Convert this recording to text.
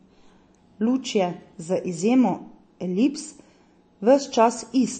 Luč je, z izjemo elips, ves čas